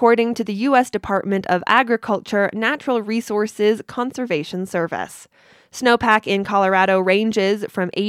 according to the U.S. Department of Agriculture Natural Resources Conservation Service. Snowpack in Colorado ranges from